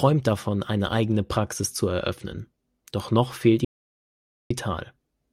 träumt davon, eine eigene Praxis zu eröffnen, doch noch fehlt Kapital.